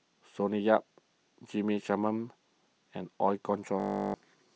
Sonny Yap G P Selvam and Ooi Kok Chuen